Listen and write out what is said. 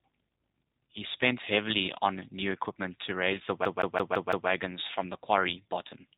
He spent heavily on new equipment to raise the wagons from the quarry bottom.